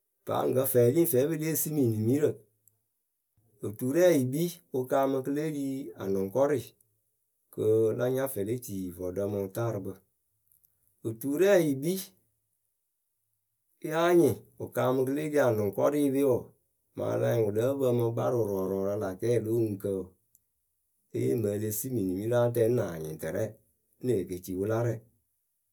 Paa ŋkǝ fɛɛ ri ŋ fɛɛ wǝ́ pɨ lée simi nimirǝ Oturɛɛ yɨ kpii wɨ kaamɨ kɨ le ri anʊŋkɔrɩɩ kɨ la nya fɛɛ le tii vɔɔɖǝ mɨ wɨtaarɨkpǝ Yáa nyɩŋ wɨ kaamɨ kɨ le ri anʊŋkɔrɩ pe wɔɔ, mɨŋ a la nyɩŋ wɨ lǝ́ǝ pǝ mɨ gbarɨrɔɔrɔɔrǝ rɨ lq̈ kɛɛ lo oŋuŋk:ǝ wɔɔ, ée yee mɨŋ e le simi nimirǝ áa tɛŋ ŋ́ naa nyɩŋtɨrɛ, ŋ́ nee ke ci wɨla rɛ.,Ŋyɨ